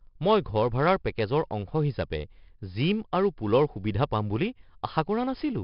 মই ঘৰ ভাড়াৰ পেকেজৰ অংশ হিচাপে জিম আৰু পুলৰ সুবিধা পাম বুলি আশা কৰা নাছিলোঁ।